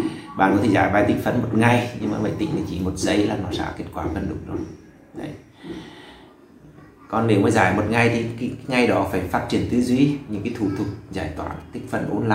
bạn có thể giải bài tính phân một ngày nhưng mà máy tính chỉ một giây là nó ra kết quả phân đúng rồi đấy còn nếu mà giải một ngày thì cái ngày đó phải phát triển tư duy những cái thủ tục giải toán tích phân ôn